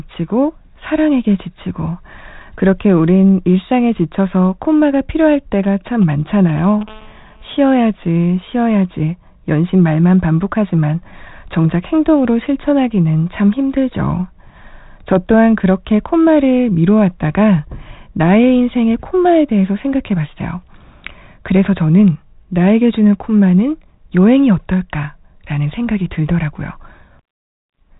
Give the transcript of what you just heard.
지치고, 사랑에게 지치고, 그렇게 우린 일상에 지쳐서 콤마가 필요할 때가 참 많잖아요. 쉬어야지, 쉬어야지, 연신 말만 반복하지만, 정작 행동으로 실천하기는 참 힘들죠. 저 또한 그렇게 콤마를 미뤄왔다가 나의 인생의 콤마에 대해서 생각해 봤어요. 그래서 저는 나에게 주는 콤마는 여행이 어떨까라는 생각이 들더라고요.